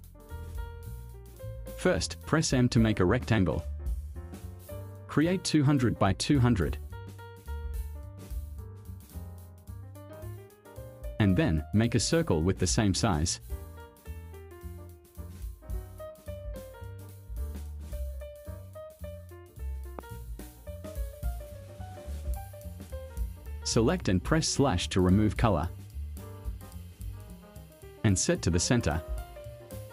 First, press M to make a rectangle. Create 200 by 200. And then, make a circle with the same size. Select and press slash to remove color and set to the center.